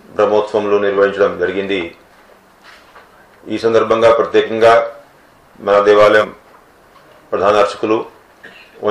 బ్రహ్మోత్సవంలో నిర్వహించడం జరిగింది ఈ సందర్భంగా ప్రత్యేకంగా మన దేవాలయం ప్రధాన అర్చకులు